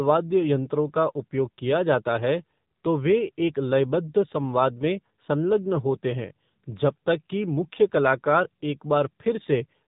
तालवाद्य यंत्रों का उपयोग किया जाता है, तो वे एक लयबद्ध संवाद में संलग्न होते हैं जब तक कि मुख्य कलाकार एक बार फिर से